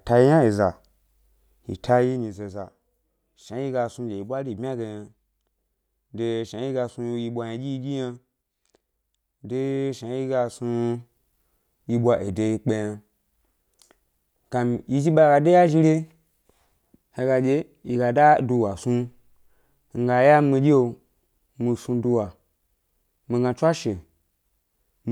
ta yi yna eza, yi ta yi nyize ʻza shnanɗye yi ga snu ge yi ɓwari è bmya ge yna, de shnaɗye yi ga snu yi ɓwa ynaɗyi yi ɗyi yna, de shnanɗye yi ga snu yi ɓwa de yi kpe yna, kam yi zhi ɓe ga de yazhire he ga ɗye ɗye ya da duwa snu, mi ga ya mi ɗyeo mi snu duwa mi gna tswashe mi